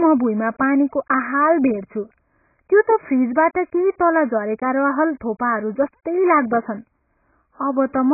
म भुइँमा पानीको आहाल भेट्छु, त्यो त फ्रिजबाट केही तल झरेका रहल थोपाहरूजस्तै लाग्दछन्। अब त